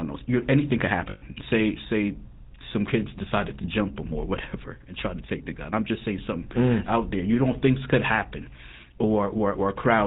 know, you anything could happen. Say say some kids decided to jump him or whatever and try to take the gun. I'm just saying something mm. out there. You don't think could happen. Or, or, or a crowd.